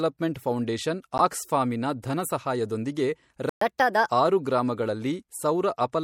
development foundation, ಆಕ್ಸ್ಫಾಮಿನ ಧನಸಹಾಯದೊಂದಿಗೆ ರಟ್ಟಾದ ಆರು ಗ್ರಾಮಗಳಲ್ಲಿ ಸೌರ